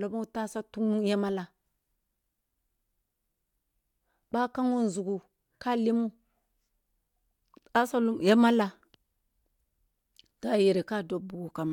lemmoh tasah tungnun ya malla, boh a kango nzugu ka temmo tasa lum ya mallah, da yeno ka dobh bugo kammina